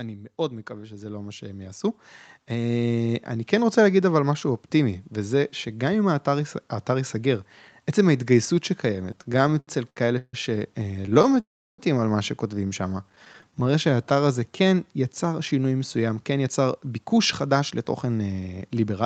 אני מאוד מקווה שזה לא מה שהם יעשו. אני כן רוצה להגיד אבל משהו אופטימי, וזה שגם אם האתר ייסגר, יס... עצם ההתגייסות שקיימת, גם אצל כאלה שלא מתים על מה שכותבים שם, מראה שהאתר הזה כן יצר שינוי מסוים, כן יצר ביקוש חדש לתוכן אה, ליברלי,